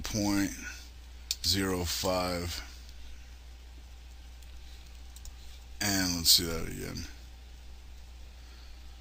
0.05. And let's see that again.